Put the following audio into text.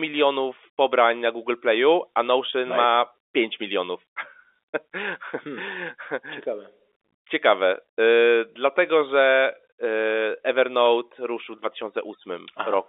milionów pobrań na Google Playu, a Notion nice. ma 5 milionów. Hmm. Ciekawe. Ciekawe, yy, dlatego że yy, Evernote ruszył w 2008 Aha, roku.